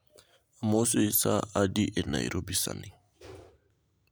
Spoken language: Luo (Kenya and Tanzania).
Amosoi saa adi e nairobi sani